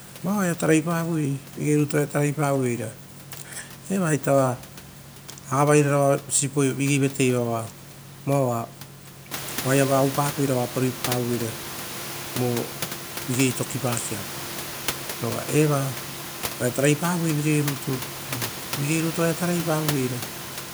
vao tarapavo vigei rutu tarai pavoivera avairara vigei vatei va va oaia vao oupa peira oapa ruipapavio vera vo vigei tokipasa ova eva tarai pavo vigei rutu, vigei rutu vaia taraipavei